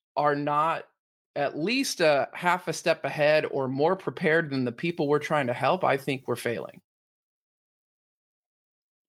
are not at least a half a step ahead or more prepared than the people we're trying to help i think we're failing